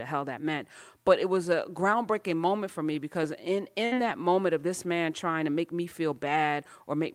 the hell that meant. But it was a groundbreaking moment for me because in, in that moment of this man trying to make me feel bad or make